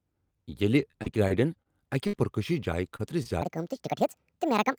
ییٚلہ أکۍ گائیڈن اکِہ پرکشش جایہ خٲطرٕ زیادٕ قۭمتٕچ ٹکٹ ہیژ تہٕ مےٚ رقم